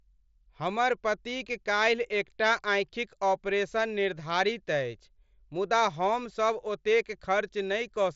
हमर पतिक काल्हि एकटा आँखिक ऑपरेशन निर्धारित अछि मुदा हमसभ ओतेक खर्च नहि कऽ